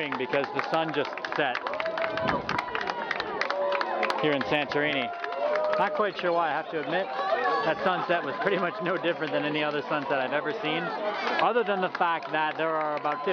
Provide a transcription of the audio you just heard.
because the sun just set here in Santorini. Not quite sure why, I have to admit. That sunset was pretty much no different than any other sunset I've ever seen, other than the fact that there are about